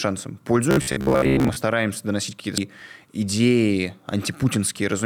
шансом. Пользуемся, говорим, мы стараемся доносить какие-то свои идеи антипутинские,